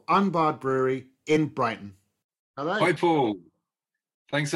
Unbarred Brewery in Brighton. Hello. Hi, Paul. Thanks for